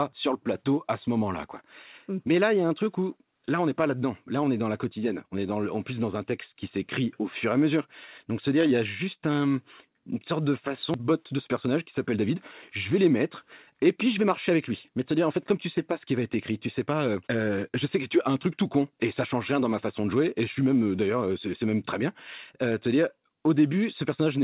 sur le plateau à ce moment là quoi mmh. mais là il y a un truc où Là, on n'est pas là-dedans. Là, on est dans la quotidienne. On est dans en plus dans un texte qui s'écrit au fur et à mesure. Donc, à dire, il y a juste une sorte de façon bottes de ce personnage qui s'appelle David, je vais les mettre, et puis je vais marcher avec lui. Mais à dire, en fait, comme tu sais pas ce qui va être écrit, tu sais pas, euh, euh, je sais que tu as un truc tout con, et ça change rien dans ma façon de jouer, et je suis même, euh, d'ailleurs, c'est même très bien, euh, te dire, au début, ce personnage